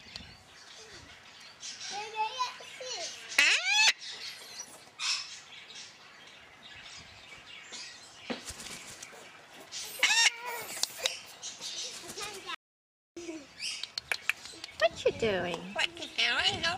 you doing? What you doing,